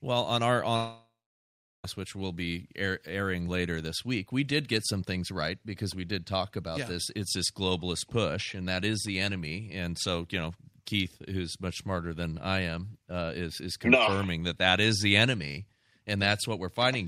Well, on our on which will be air, airing later this week, we did get some things right because we did talk about yeah. this. It's this globalist push, and that is the enemy. And so, you know, Keith, who's much smarter than I am, uh, is is confirming no. that that is the enemy, and that's what we're fighting